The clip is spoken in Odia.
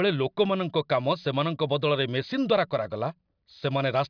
ଲୋକମାନଙ୍କ କାମ ସେମାନଙ୍କ ବଦଳରେ ମେସିନ୍‌ ଦ୍ୱାରା କରାଗଲା, ସେମାନେ